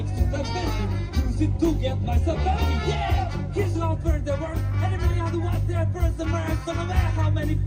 to self Use it to get myself happy, yeah! Here's an offer the world Anybody who wants their first immerse Don't know how many